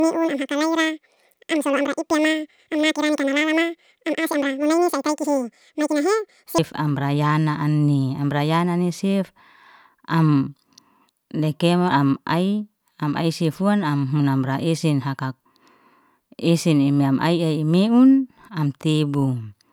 meun am hakalayra, am solo amra ipyama, am nakira, nikana lalama, am ase amra munaini sei tai kihe, maikinahe sef, amra yana ani amra yana ni sef am lekewa am ai am ai sefuan am huna amra esen haka esen ime ai imeun am tebu.